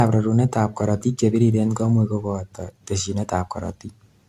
rorunetab korotik chebiriren komuch kobot tesyinetab korotik.